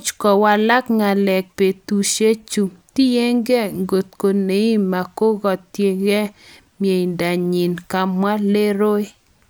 kowalak ngalek betushechu, tiyenge inkotko Neymar koketyege miendanyin, kamwa Leroy.